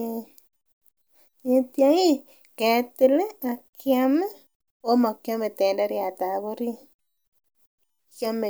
ak itya ketil ih akiam ako mokiome tenderiatab orit, kiome